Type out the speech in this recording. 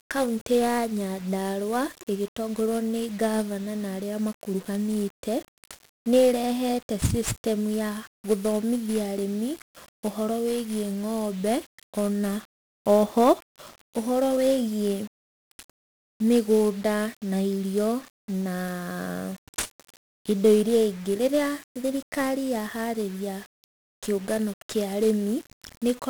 kauntĩ ya Nyandarua, ĩgĩtongorio nĩ governor na arĩa makuruhanĩte, nĩ ĩrehete system ya gũthomithia arĩmi ũhoro wĩgiĩ ng'ombe, ona oho ũhoro wĩgiĩ mĩgũnda na irio, na indo iria ingĩ. Rĩrĩa thirikari ya harĩria kĩũngano kĩa arĩmi, nĩ